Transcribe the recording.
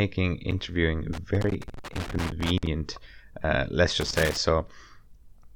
making interviewing very inconvenient, uh, let's just say. So